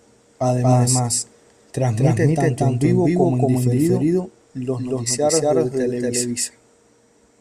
Además, transmite tanto en vivo como en diferido los noticiarios de Televisa.